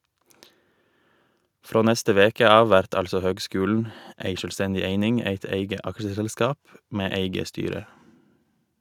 Frå neste veke av vert altså høgskulen ei sjølvstendig eining, eit eige aksjeselskap med eige styre.